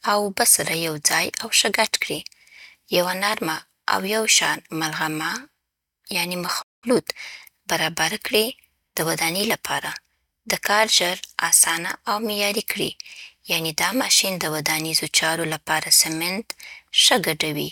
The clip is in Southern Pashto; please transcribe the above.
او اوبه سره یو ځای او ښه ګډ کړي. یوه نرمه او یوشان ملغمه يا مخلوط برابره کړي د ودانۍ لپاره. د کار ژر، اسانه او معیاري کړي. یعنې، دا ماشین د ودانیزو چارو لپاره سمنټ ښه ګډوي